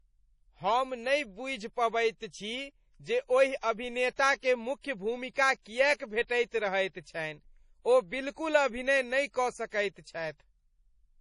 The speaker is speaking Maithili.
हम नहि बुझि पबैत छी जे ओहि अभिनेताकेँ मुख्य भूमिका किएक भेटैत रहैत छनि । ओ बिलकुल अभिनय नहि कऽ सकैत छथि।